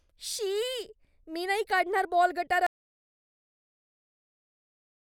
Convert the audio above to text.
शी, मी नाही काढणार बॉल गटारातून.